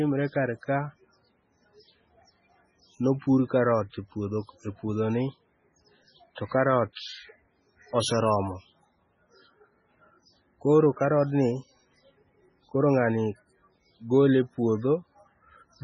imre kar ka ne opudh carrot e puodhoni to carrot[cs[ oseromo, koro karod ni koro ng’ani gole e puodho